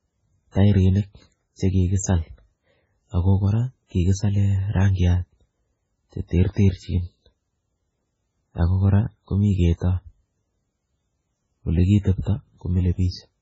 tairinik che kikisal ako kora kikisale rangiat che terterchin ako kora komi ketoo, ole kitepto komile biich.